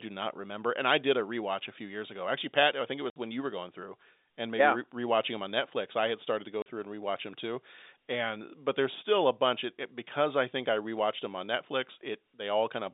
do not remember, and I did a rewatch a few years ago. Actually, Pat, I think it was when you were going through and maybe yeah. re- rewatching them on Netflix. I had started to go through and rewatch them too, and but there's still a bunch. It, it because I think I rewatched them on Netflix. It they all kind of